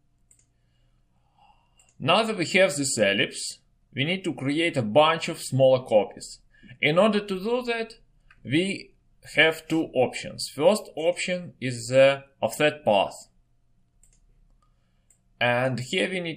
Now that we have this ellipse, we need to create a bunch of smaller copies. In order to do that, we have two options. First option is the uh, offset path. And here we need